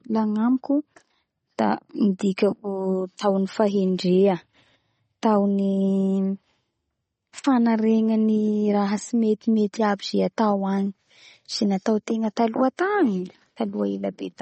la agnamiko da midika ho tao ny fahendrea tao ny fanaregna ny raha tsy mety mety aby ze atao agny ze natao tegna taloa agny eee taloa el be